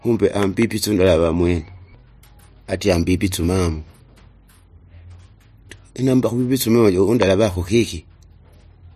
kumbe ambipise undala vamwene. Atie ambipise umama tu- inamba kuvipisa umojo undala vaku kiki,